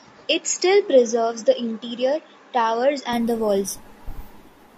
It still preserves the interior, towers and the walls.